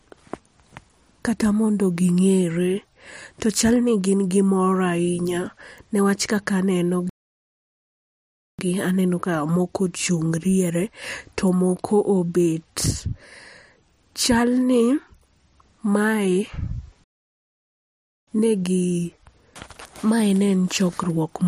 kata mondo gi ng'ere to chal ni gin gi mor ahinya newach kaka anenogi aneno ka moko ochung' riere to moko obet. Chal ni mae negi mae ne en chokruok